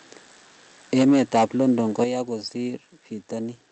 Emet ab London ko yoo kosir pitanin